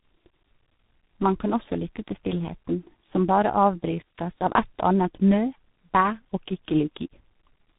Man kan også lytte til stillheten, som bare avbrytes av ett og annet mø, bæ og kykeliky.